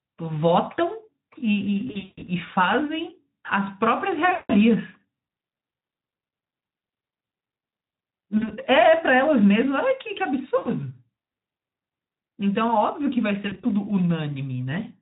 votam e, e- e- e fazem as próprias regalias. Hum, É para elas mesmas, olha que, que absurdo. Então, óbvio que vai ser tudo unânime, né?